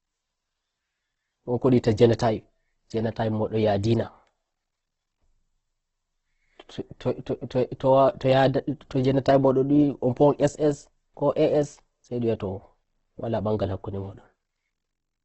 kodun wi'ata genotypegenotype mon yadi na"to to to to" yada "to to t" to genotype mo don ndum wi'on fu ndum SS ko AS sai ndum wi'a to wala mbangal hakkude mo